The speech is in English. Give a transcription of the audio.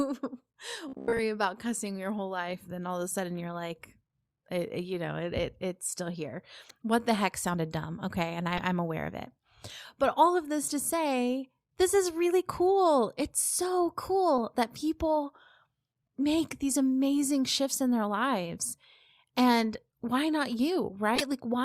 worry about cussing your whole life, then all of a sudden you're like it, it, you know, it, it it's still here. What the heck sounded dumb, okay? And I, I'm aware of it. But all of this to say, this is really cool. It's so cool that people make these amazing shifts in their lives. And why not you, right? Like, why